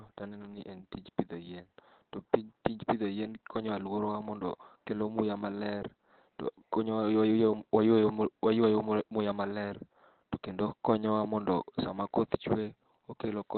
taneno ni en tij pidho yien. To tij tij pidho yien konyo aluorawa mondo kelo muya maler konyo waywe waywe wayweyo muya maler kendo konyowa mondo sama koth chwe okelo